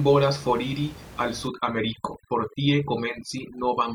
volas foriri al Sud-Ameriko por tie komenci novan